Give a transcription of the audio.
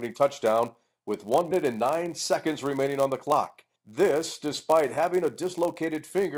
touchdown with 1 minute and 9 seconds remaining on the clock. This despite having a dislocated finger